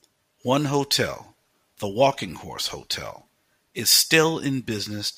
One hotel, the Walking Horse Hotel, is still in business